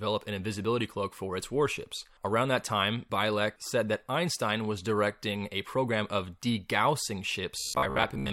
develop an invisibility cloak for its warships around that time bielek said that einstein was directing a program of degaussing ships by wrapping them